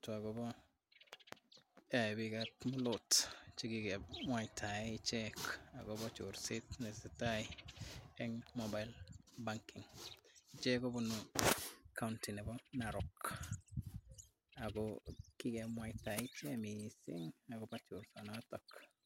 akobo bik ab mulot chekikemwaitaen akobo chorset ab robinik eng narok